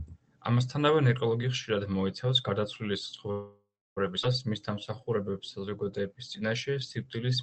ამასთანავე ნეკროლოგი ხშირად მოიცავს გარდაცვლილის ცხოვრების აღწერას, მის დამსახურებებს საზოგადოების წინაშე, სიკვდილის